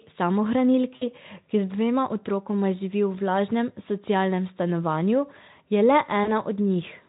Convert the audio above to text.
samohranilki, ki z dvema otrokoma živi v vlažnem socialnem stanovanju, je le ena od njih.